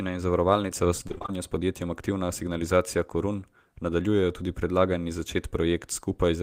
in zavarovalnica v sodelovanju s podjetjem Aktivna signalizacija Korun nadaljujejo tudi predlani začet projekt Skupaj